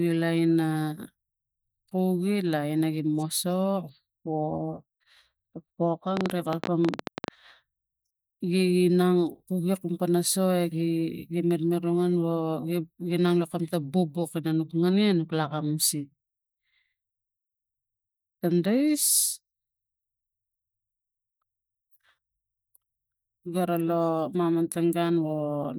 vivilai ina kuge la ina i mosong o pokang ri kalapang gi inang kuge pana so e gi marmarangan o gi inang kamka bobo pana nok ngange nok lakamus e tandais gara lo ma matangun wo